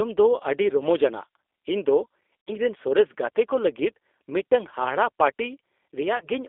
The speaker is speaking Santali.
ᱫᱚ ᱟᱹᱰᱤ ᱨᱚᱢᱚᱡ ᱟᱱᱟᱜ ! ᱤᱧ ᱫᱚ ᱤᱧᱨᱮᱱ ᱥᱚᱨᱮᱥ ᱜᱟᱛᱮ ᱠᱚ ᱞᱟᱹᱜᱤᱫ ᱢᱤᱫᱴᱟᱝ ᱦᱟᱦᱟᱲᱟ ᱯᱟᱨᱴᱤ ᱨᱮᱭᱟᱜᱤᱧ